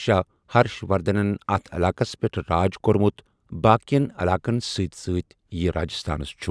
ہَرٕش وَردھنَن اتھ علاقس پیٹھ راج كورمُت باقیٮَ۪ن عَلاقَن سۭتۍ سۭتِۍ یہِ راجستھانَس چھُ۔